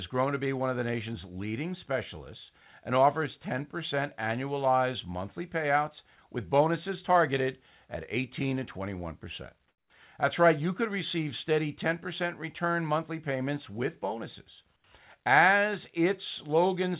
grown to be one of the nation's leading specialists and offers 10% annualized monthly payouts with bonuses targeted at 18 and 21%. That's right, you could receive steady 10% return monthly payments with bonuses. As its slogan